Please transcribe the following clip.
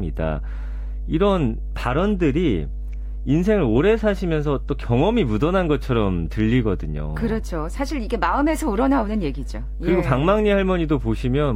사람이다. 이런 발언들이 인생을 오래 사시면서 또 경험이 묻어난 것처럼 들리거든요. 그렇죠. 사실 이게 마음에서 우러나오는 얘기죠. 그리고 예. 방망리 할머니도 보시면